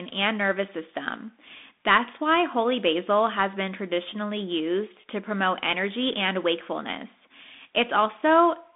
and nervous system that's why holy basil has been traditionally used to promote energy and wakefulness. It's also